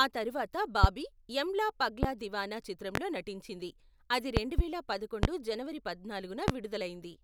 ఆ తర్వాత బాబీ యమ్లా పగ్లా దీవానా చిత్రంలో నటించింది, అది రెండువేల పదకొండు జనవరి పద్నాలుగున విడుదలైంది.